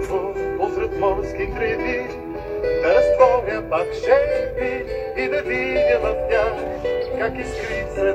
посред морски треви, да разтворя пак шепи и да видя в тях как изкри се